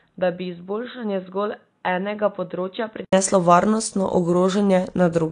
da bi izboljšanje zgolj enega področja prineslo varnostno ogrožanje na